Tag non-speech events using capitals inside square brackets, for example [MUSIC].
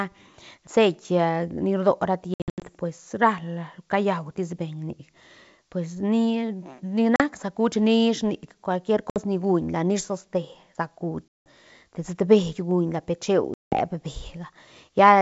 ceit [HESITATION] ni rdo ra tiend pues ral callau tisbeñ nic pues ni- ni nac sä kuch nish nic cual quier cos ni guñla nish toste sä kuch te sutbeï guñla pe cheu seeb bega lla